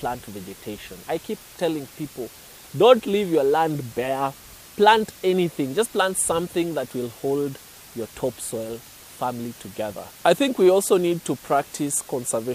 plant vegetation. I keep telling people, don't leave your land bare, plant anything, just plant something that will hold your topsoil family together. I think we also need to practice conservation